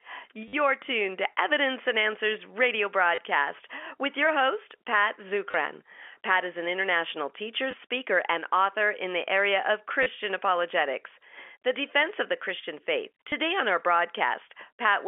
You're tuned to Evidence and Answers radio broadcast with your host, Pat Zukeran. Pat is an international teacher, speaker, and author in the area of Christian apologetics, the defense of the Christian faith. Today on our broadcast, Pat